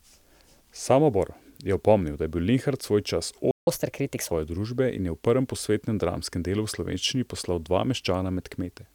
Samobor je spomnil, da je bil Linhart svoj čas oster kritik svoje družbe in je v prvem posvetnem dramskem delu v slovenščini poslal dva meščana med kmete.